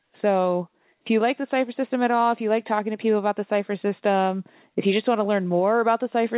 so if you like the Cypher system at all if you like talking to people about the Cypher system if you just want to learn more about the Cypher